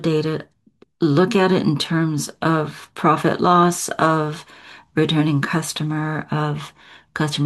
data, look at it in terms of profit loss, of returning customer, of customer